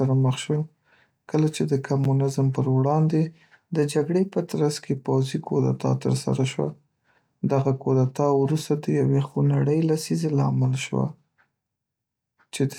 سره مخ شو، کله چې د کمونیزم پر وړاندې د جګړې په ترڅ کې پوځي کودتا ترسره شوه. دغه کودتا وروسته د یوې خونړۍ لسیزې لامل شوه، چې د